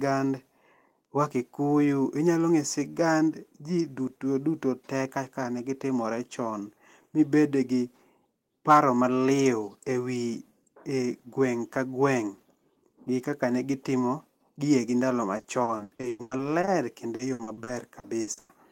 sigand wakikuyu, inyalo ngeyo sigand ji duto duto te kaka ne gitimore chon mibedgi paro maliu e wi gweng' ka gweng' gi kaka ne gitimo gigegi e ndalo machon e yo maler kendo e yo maber kabisa